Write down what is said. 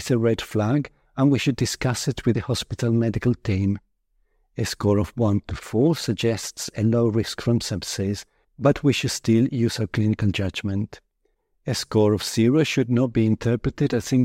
a red flag, and we should discuss it with the hospital medical team. A score of 1 to 4 suggests a low risk from sepsis, but we should still use our clinical judgment. A score of 0 should not be interpreted as